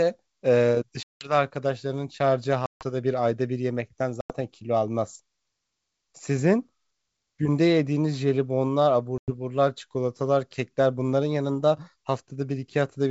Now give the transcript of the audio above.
e, dışarıda arkadaşlarının çağıracağı haftada bir, ayda bir yemekten zaten kilo almaz. Sizin günde yediğiniz jelibonlar, abur cuburlar, çikolatalar, kekler bunların yanında haftada bir, iki haftada